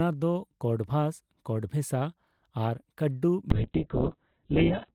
ᱫᱚ ᱠᱚᱰᱵᱷᱟᱥ, ᱠᱚᱰᱵᱷᱮᱥᱟ ᱟᱨ ᱠᱟᱰᱰᱩᱵᱷᱮᱴᱴᱤ ᱠᱚ ᱞᱟᱹᱭᱟᱹᱜ